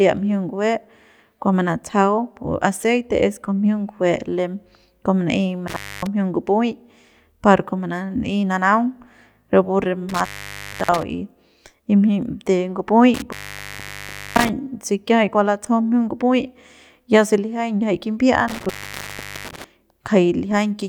mjiung ngujue kua manatsajau pu aceite es con mjiung ngujue lem kua mana'ey mjiung ngupuy par kua mana'ey nanaung rapu re mas y de mji y de ngupuyi paiñ se kiajay kua latsajau mjiung ngupuy ya se lijiañ jay kimbia'an kjay lijiañ